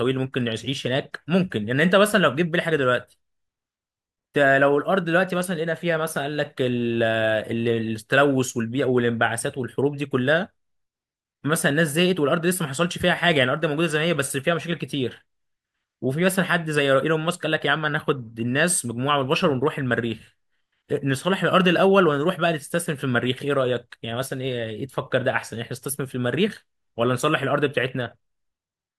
طويل ممكن نعيش هناك ممكن يعني انت مثلا لو جيت بالي حاجه دلوقتي ت- لو الارض دلوقتي مثلا لقينا فيها مثلا قال لك ال- ال- التلوث والبيئه والانبعاثات والحروب دي كلها مثلا الناس زهقت والارض لسه ما حصلش فيها حاجه يعني الارض موجوده زي ما هي بس فيها مشاكل كتير وفي مثلا حد زي ايلون ماسك قال لك يا عم هناخد الناس مجموعه من البشر ونروح المريخ نصلح الارض الاول ونروح بقى نستثمر في المريخ ايه رايك يعني مثلا ايه ايه تفكر ده احسن احنا نستثمر في المريخ ولا نصلح الارض بتاعتنا